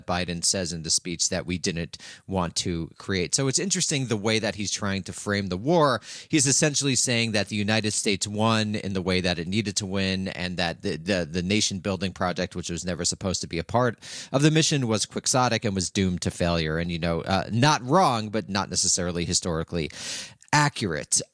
Biden says in the speech that we didn't want to create. So it's interesting the way that he's trying to frame the war. He's essentially saying that the United States won in the way that it needed to win and that the, the, the nation building project, which was never supposed to be a part of the mission, was quixotic and was doomed to failure. And, you know, uh, not wrong, but not necessarily historically accurate.